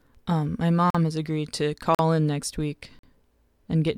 Um, my mom has agreed to call in next week and get